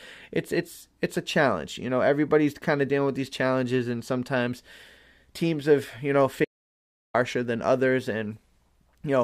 it's it's it's a challenge. You know, everybody's kind of dealing with these challenges, and sometimes teams have you know faced harsher than others, and you know,